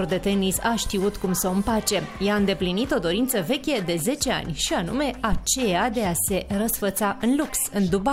de tenis a știut cum să o împace. I-a îndeplinit o dorință veche de 10 ani, și anume aceea de a se răsfăța în lux, în Dubai.